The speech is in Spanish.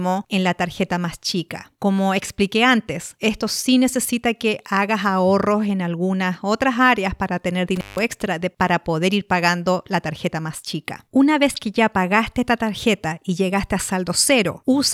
en la tarjeta más chica. Como expliqué antes, esto sí necesita que hagas ahorros en algunas otras áreas para tener dinero extra de, para poder ir pagando la tarjeta más chica. Una vez que ya pagaste esta tarjeta y llegaste a saldo cero, usas